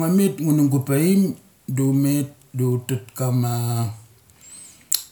ngua met ngunugu paim du un met dun dat kama